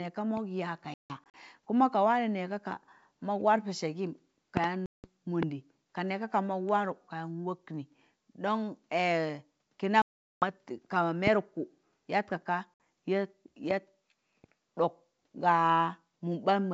nẹgka mọk yaa ka yaa kuma ka waanị nẹg ka ka mọk war pịsẹ gịm kayan mọndị ka nẹg ka ka mọk warụ kayaan waknị ɗon kịnan ka mẹrụk kụ yat kaka yat yat ɗọk ga mụm ɓaan ma